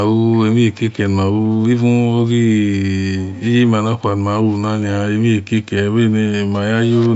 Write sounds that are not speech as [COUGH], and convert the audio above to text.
amekakenahu ivaoge iyema nowea meaunana amikake [HESITATION] mayamigho